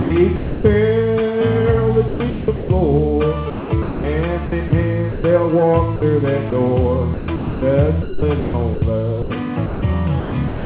can barely sweep the floor. Hands in hands, they'll walk through that door, just living on